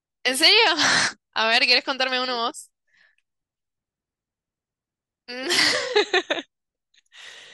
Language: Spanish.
¿En serio? A ver, ¿querés contarme uno vos? Mm,